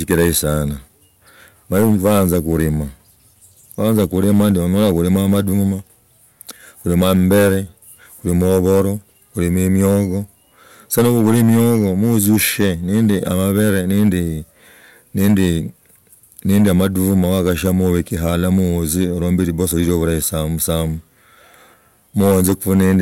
kelahi sana. Mala, kwayanza kulima kwayanze kulima kwayanze kulima ndi amala kulima amadima, kulima ambere, kulima oboro kulima emiogo, so nobukula emioyo mozi oshe, nindu amabele nundu amaduma wagashia mobike halala moozie olombe libapi liliyo bulahi sana. Moenzeku nende